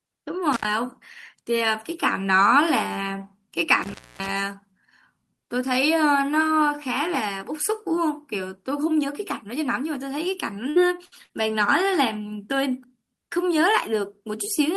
đúng rồi ông. thì ờ, cái cảnh đó là cái cảnh mà tôi thấy ờ, nó khá là bức xúc đúng không kiểu tôi không nhớ cái cảnh đó cho lắm nhưng mà tôi thấy cái cảnh ờ, bạn nói là làm tôi không nhớ lại được một chút xíu